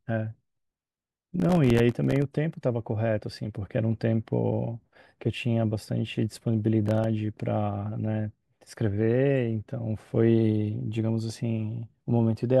é, Não, e aí também o tempo estava correto, assim, porque era um tempo que eu tinha bastante disponibilidade para, né, escrever, então foi, digamos assim, o momento